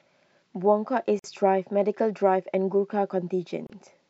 Buangkok East Drive Medical Drive and Gurkha Contingent